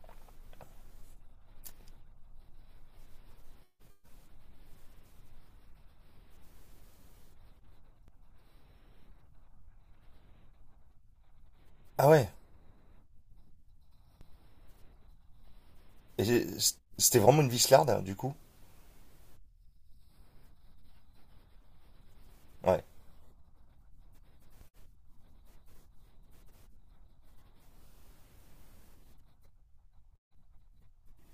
Ah ouais. Et j'ai- c'était vraiment une vislarde, hein, du coup? Ouais.